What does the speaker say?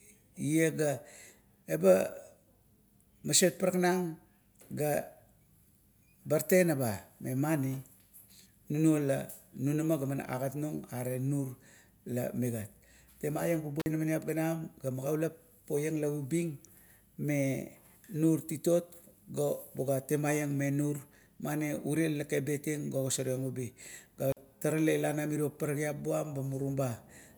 Iea ga eba maset paraknung ga tenaba memani nunuo laman nunama are nur la mmigat. Temaieng bubuo inamaniap ganam ga magaulap poieng laubing me nur titot ga buga temaieng me nur, mani ure laket betieng ga ogosoreng ubi. Tara la ila namiro paparak buam ba murumba